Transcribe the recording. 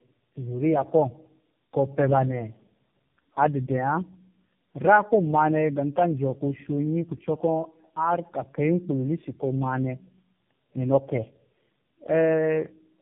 zuriya kɔ̄ kɔ̄ ɔ pɛ ba nɛ? A dɔ̄ dɛ̄ wa nyrá. Kɔ̄ ɔn maa nɛ gá kɔ̄ an jɔɔ kɔ̄ ɔ sho inyi kucɔ kɔ̄ haar kɔ̄ a kai nkpulɛ litin kɔ̄ ɔ maa nɛ, inɔ kɛ,